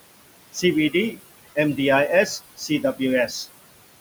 C B D M D I S C W S